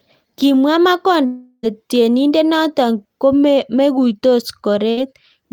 Kimwaa makonda tienidet notok komeguitos korett